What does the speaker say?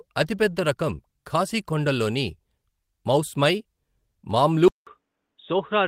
అతిపెద్ద రకం ఖాసీ కొండల్లోని మౌస్మై, మామ్లుహ్, సోహ్రారిమ్